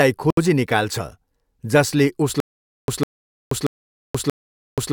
खोजी निकाल्छ जसले उसलाई